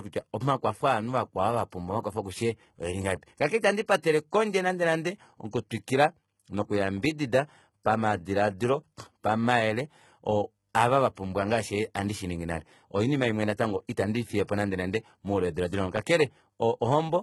kutya omakwafo ovanhu ovo vapumgwa omakwafo kufye okulingahelipi kakale ita ndipatele pondje nande nande okutwikila nokuyambidida pamadilaadilo pamayele ava vapumbwa ngaashi handi shiningi nale oyo oinima imwe natango ita ndiifiyepo nande nande moule weedula dili omulongo kakele ohombo